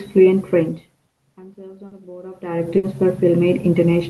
fluent French, and serves on the board of directors for FilmAid International.